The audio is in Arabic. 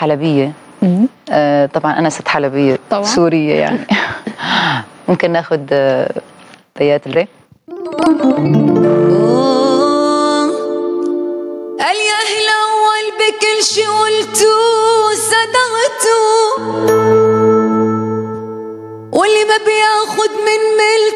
الحلبيه آه، طبعا انا ست حلبيه طبعا. سوريه يعني ممكن ناخذ بيات الري قال يا اهلا اول بكل شي قلتو صدقتو واللي ما بياخد من ملته